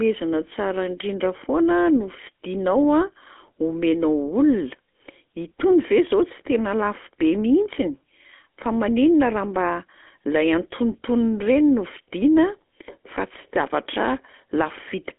fanomezana tsara ndrindra foana no fidinao a omenao olona. Itony ve zao tsy tena lafo be mihitsiny? Fa manina raha mba lay antonontonona reny no vidiana fa tsy zavatra lafo vidy